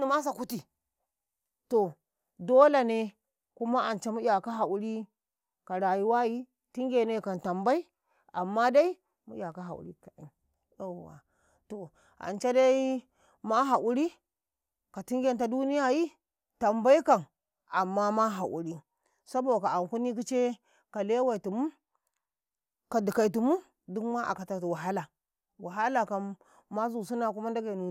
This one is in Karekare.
inimma sa kuti, to dolane kuma anca mu'yaka ha'uri ka rayuwayi, tinaenaikam tambai, amma dai mu'yaka haquri ka yan yawwa, to anca dai ma ha'uri ka tingenta duniyayi, tambaikam, amma ma ha'uri, saboka ankuni kice, ka lewaitum ka dikaitum dumma akata wahala, wahala kam mazusine amma ndagai nune